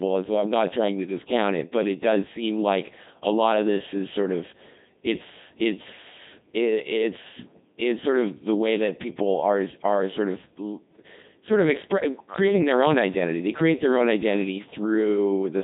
So I'm not trying to discount it, but it does seem like a lot of this is sort of it's it's it, it's it's sort of the way that people are are sort of sort of expre- creating their own identity. They create their own identity through the